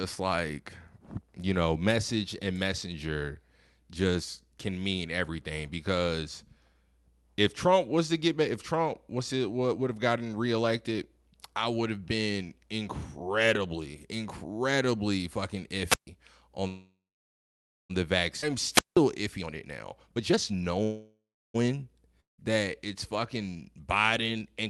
like, you know, message and messenger just can mean everything because if Trump was to get back, if Trump was it what would have gotten reelected, I would have been incredibly, incredibly fucking iffy on the vaccine. I'm still iffy on it now. But just knowing that it's fucking Biden and